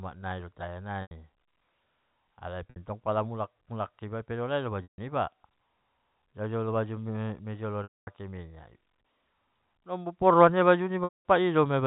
umak nai non deba nai, halai pentong dung mulak iba pangido alai do baju niba, dia jolontong bajumi. nontong na i doma baju niba naporrohona nia inma